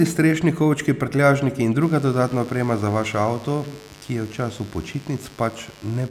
strešni kovčki, prtljažniki in druga dodatna oprema za vaš avto, ki je v času počitnic pač